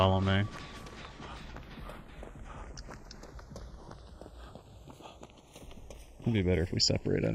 follow me. It'd be better if we separate